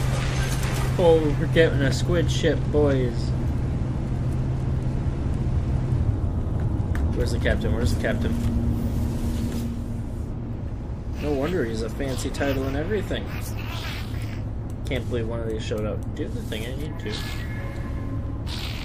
Oh, we're getting a squid ship, boys. Where's the captain? Where's the captain? No wonder he's a fancy title and everything. Can't believe one of these showed up. Do the thing I need to.